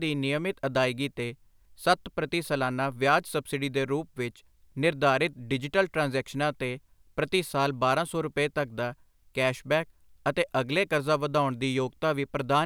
ਦੀ ਨਿਯਮਿਤ ਅਦਾਇਗੀ ਤੇ ਸੱਤ ਪ੍ਰਤੀ ਸਲਾਨਾ ਵਿਆਜ ਸਬਸਿਡੀ ਦੇ ਰੂਪ ਵਿੱਚ, ਨਿਰਧਾਰਿਤ ਡਿਜੀਟਲ ਟ੍ਰਾਂਜੈਕਸ਼ਨਾਂ ਤੇ ਪ੍ਰਤੀ ਸਾਲ ਬਾਰਾਂ ਸੌ ਰੁਪਏ ਤੱਕ ਦਾ ਕੈਸ਼ਬੈਕ ਅਤੇ ਅਗਲੇ ਕਰਜ਼ਾ ਵਧਾਉਣ ਦੀ ਯੋਗਤਾ ਵੀ ਪ੍ਰਦਾਨ